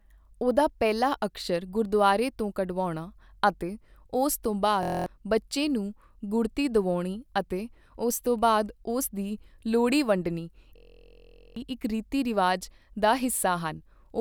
ਉਹਦਾ ਪਹਿਲਾ ਅਕਸ਼ਰ ਗੁਰਦੁਆਰੇ ਤੋਂ ਕਢਵਾਉਣਾ ਅਤੇ ਉਸ ਤੋਂ ਬਾਅਦ ਬੱਚੇ ਨੂੰ ਗੁੜਤੀ ਦਵਾਉਣੀ ਅਤੇ ਉਸ ਤੋਂ ਬਾਅਦ ਉਸ ਦੀ ਲੋਹੜੀ ਵੰਡਣੀ ਇੱਕ ਰੀਤੀ ਰਿਵਾਜ ਦਾ ਹਿੱਸਾ ਹਨ